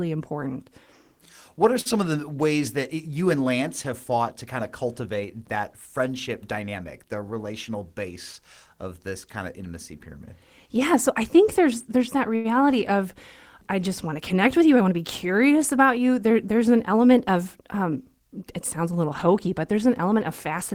important. What are some of the ways that you and Lance have fought to kind of cultivate that friendship dynamic, the relational base of this kind of intimacy pyramid? Yeah, so I think there's there's that reality of I just want to connect with you. I want to be curious about you. There, there's an element of um, it sounds a little hokey, but there's an element of